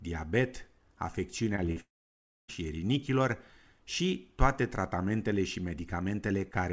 diabet, afecțiune ale erinichilor și toate tratamentele și medicamentele care